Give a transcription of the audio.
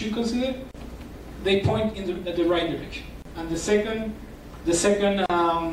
should consider, they point in the, the right direction. And the second the second um,